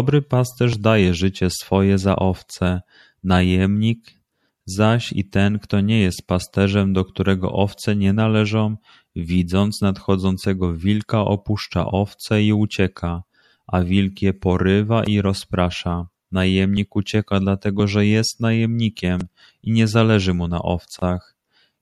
Dobry pasterz daje życie swoje za owce, najemnik zaś i ten, kto nie jest pasterzem, do którego owce nie należą, widząc nadchodzącego wilka, opuszcza owce i ucieka, a wilk je porywa i rozprasza. Najemnik ucieka dlatego, że jest najemnikiem i nie zależy mu na owcach.